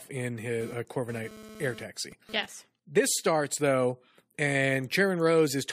in his uh, Corviknight air taxi. Yes, this starts though and Chairman Rose is